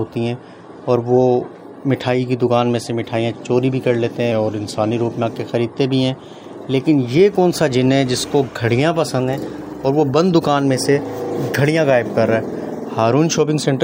होती हैं और वो मिठाई की दुकान में से मिठाइयाँ चोरी भी कर लेते हैं और इंसानी रूप में आके ख़रीदते भी हैं लेकिन ये कौन सा जिन है जिसको घड़ियाँ पसंद हैं और वो बंद दुकान में से घड़ियाँ गायब कर रहा है हारून शॉपिंग सेंटर